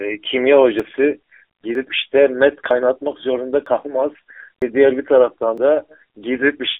kimya hocası gidip işte met kaynatmak zorunda kalmaz ve diğer bir taraftan da gidip işte